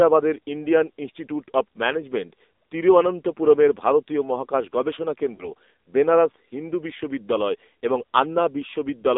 আমদাবাদের Indian Institute of Management, তিরুঅনন্তপুরমের ভারতীয় মহাকাশ গবেষণা কেন্দ্র, বেনারস হিন্দু বিশ্ববিদ্যালয় এবং আন্না বিশ্ববিদ্যালয়ে